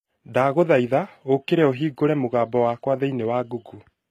ndaguthaitha ukĩre ũhingũre mũgambo wakwa thĩinĩ wa Google